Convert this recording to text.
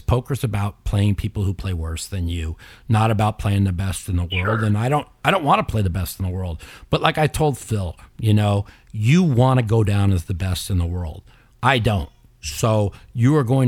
poker's about playing people who play worse than you, not about playing the best in the world. Sure. And I don't I don't want to play the best in the world. But like I told Phil, you know, you want to go down as the best in the world. I don't. So you are going